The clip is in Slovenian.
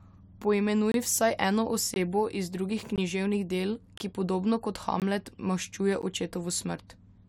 Poimenuj vsaj eno osebo iz drugih književnih del, ki podobno kot Hamlet maščuje očetovo smrt.